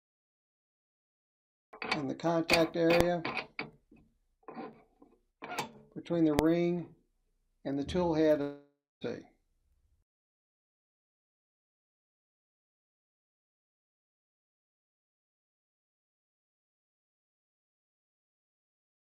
than the contact area between the ring and the tool head CNC.